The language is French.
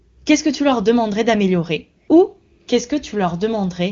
qu'est-ce que tu leur demanderais d'améliorer Ou qu'est-ce que tu leur demanderais